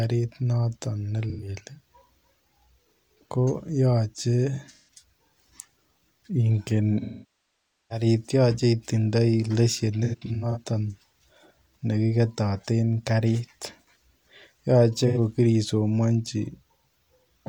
karit noton nelel koyache Ingen karit yache itindoi leshenit noton nekiketaten karit yache kokirisomanchi